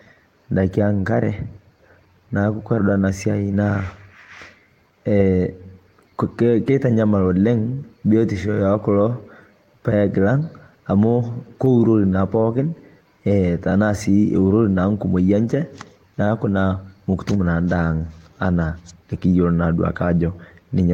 ndaki aang nkare naaku kore duo ana siai naa keitanyamal oleng biotishoo ekuloo paeg lang amu kourorii naa pookin etanaa sii eurorii nkumoi enshe naaku naa mukutum naa ndaa aang ana nikiyolo naaduake ajo ninye